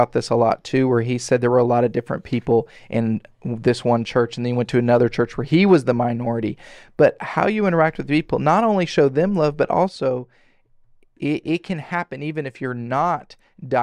about this a lot too, where he said there were a lot of different people in this one church, and then he went to another church where he was the minority. But how you interact with people not only show them love, but also it, it can happen even if you're not